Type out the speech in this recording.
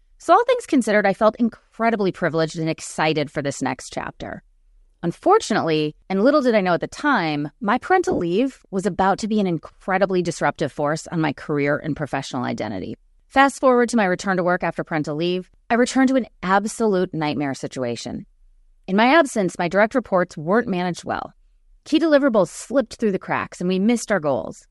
So, all things considered, I felt incredibly privileged and excited for this next chapter. Unfortunately, and little did I know at the time, my parental leave was about to be an incredibly disruptive force on my career and professional identity. Fast forward to my return to work after parental leave, I returned to an absolute nightmare situation. In my absence, my direct reports weren't managed well. Key deliverables slipped through the cracks and we missed our goals.